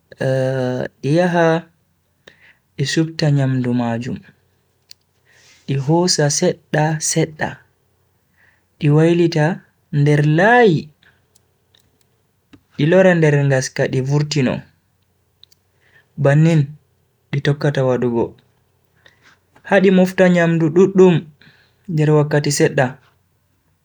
di yaha di supta nyamdu majum, di hosa sedda-sedda, di wailita nder laayi, di lora nder gaska di vurtino. bannin di tokkata wadugo ha di mofta nyamdu duddum nder wakkati sedda.